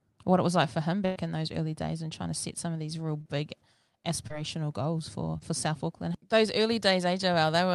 what it was like for him back in those early days and trying to set some of these real big – aspirational goals for for South Auckland. Those early days, AJL, they